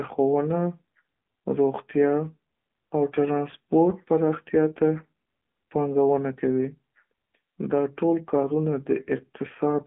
ښوونه، روغتیا او ټرانسپورټ پراختیا ته پانګونه کوي. دا ټول کارونه د اقتصاد